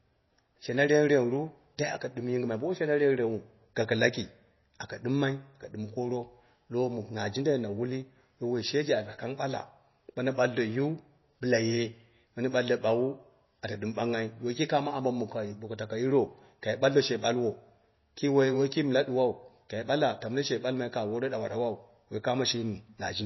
she na rengrengru? Dai aka ɗim yingɨmai bo woi she na rengrengnghu gako laki aka ɗimmi aka ɗim kooro lowo sheji ata kang ɓala, bona ɓaldo yu jila ye, bona ɓaldo ba wu ata ɗim ɓangnghai woi kii, woi kii kamo ambo bu mɨ kai, bo ka tako yiro kai ɓaldo she ɓalwow, kii woi, woi kiim la ɗawau kai ɓal tamno she ɓalmai kaa wore ɗawau woi kamo shimiu na